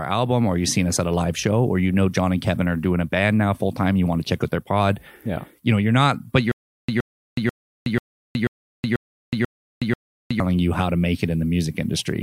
album or you've seen us at a live show or you know Jon and Kevin are doing a band now full time. You want to check out their pod. Yeah. You know, you're not, but you're telling you how to make it in the music industry.